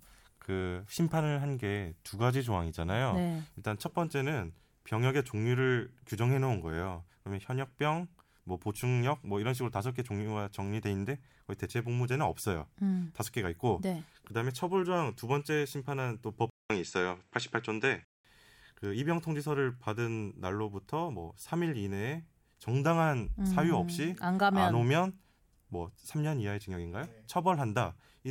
그 심판을 한 게 두 가지 조항이잖아요. 네. 일단 첫 번째는 병역의 종류를 규정해 놓은 거예요. 그러면 현역병, 뭐 보충역, 뭐 이런 식으로 다섯 개 종류가 정리돼 있는데 거의 대체 복무제는 없어요. 음. 다섯 음. 개가 있고 네. 그다음에 처벌 조항 두 번째 심판한 또법 조항이 있어요. 88조인데 그 입영 통지서를 받은 날로부터 뭐 3일 이내에 정당한 음, 사유 없이 안, 가면. 안 오면 뭐 3년 이하의 징역인가요? 네. 처벌한다. 이